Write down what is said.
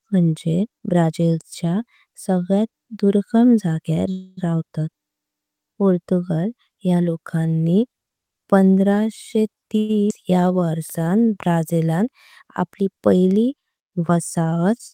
म्हणजे ब्राझील च्या सगळ्यात दुर्गम। जाग्यार रवतात पुर्तगाल या लोकांनी पंधराशेटीस या। वारसां ब्राझील लां आपली पयली वसाहत